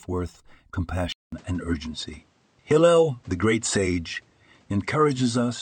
worth, compassion, and urgency. Hillel, the great sage, encourages us